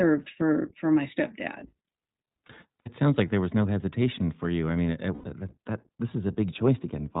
served for for my stepdad it sounds like there was no hesitation for you i mean it, it, that, that this is a big choice to get involved